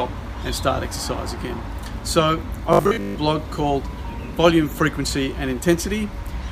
and start exercise again. So I've written a blog called Volume, Frequency and Intensity